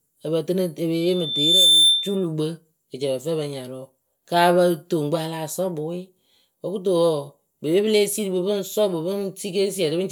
ǝpǝtɨnɨ epe yeemɨ deerǝ opoculukpǝ ke cǝpɨ fɨ ǝpǝ nyarʊ. kapotoŋkpǝ a láa sɔkpɨ we. wǝ kɨto wɔɔ bepwe pɨle siiri kpǝ pɨŋ sɔkpǝ pɨŋ tike sɩsɩɛrɩ pɨŋ